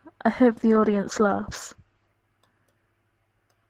I hope the audience laughs.